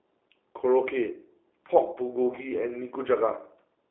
Korokke Pork Bulgogi and Nikujaga